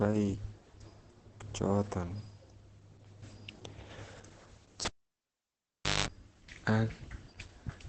ngoroik choton che ak